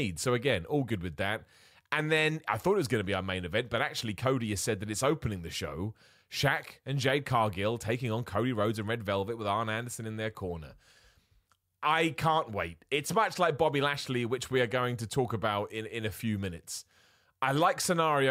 needs. So, again, all good with that. And then I thought it was going to be our main event, but actually, Cody has said that it's opening the show. Shaq and Jade Cargill taking on Cody Rhodes and Red Velvet with Arn Anderson in their corner. I can't wait. It's much like Bobby Lashley, which we are going to talk about in, in a few minutes. I like scenarios